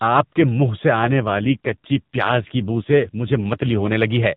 آپ کے منہ سے آنے والی کچی پیاز کی بو سے مجھے متلی ہونے لگی ہے۔